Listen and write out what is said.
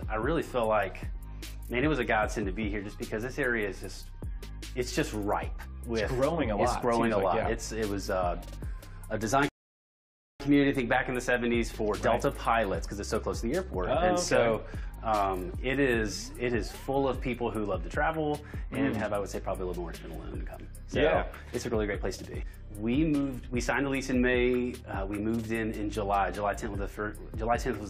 I really feel like man, it was a godsend to be here just because this area is just, it's just ripe with it's growing a lot. It's growing it a lot. Like, yeah. It's it was. Uh, a design community thing back in the 70s for Delta right. pilots because it's so close to the airport. Oh, and okay. so um, it is it is full of people who love to travel and mm. have I would say probably a little more disposable income. So yeah. it's a really great place to be. We moved. We signed the lease in May. Uh, we moved in in July. July 10th was the first. July 10th was